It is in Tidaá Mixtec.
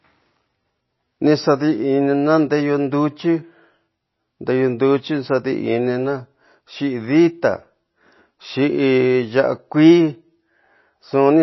Pues ni xana in ndeyu tiyu te ni pues ni ka xadi ninu in dita ndida wixí ko nadi iyo ndida nin cema zadi in inyikana nwinu ni ni xana dita wixi ni xana nu in nka xadi ninu ntx yiintenye xa te kma xa ku vida ni knuu iyo tyiku tunu nxu xa in nka xadi ninu yatyi, dita wixi dita in ndeyu tiyí